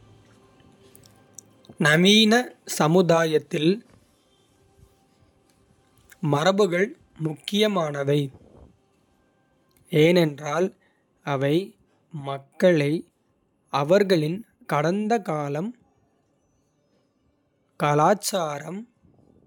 நவீன சமுதாயத்தில் மரபுகள் முக்கியமானவை, ஏனென்றால் அவை மக்களை அவர்களின் கடந்த காலம். கலாச்சாரம்